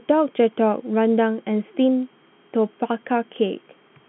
Getuk Getuk Rendang and Steamed Tapioca Cake